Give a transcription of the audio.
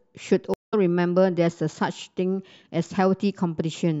should also remember there is a such thing as healthy competition